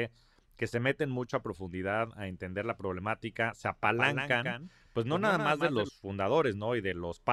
que se meten mucho a profundidad a entender la problemática, se apalancan, pues no nada más de los fundadores, ¿no? Y de los